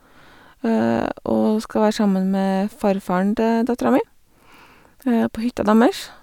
Og skal være sammen med farfaren til dattera mi på hytta deres.